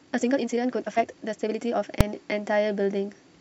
A single incident could affect the stability of an entire building